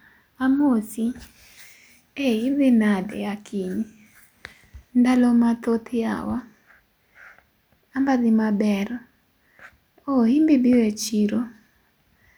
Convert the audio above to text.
amosi. ee idhi nade Akinyi. ndalo mathoth yawa, ambadhi maber. oo imbi biro e chiro?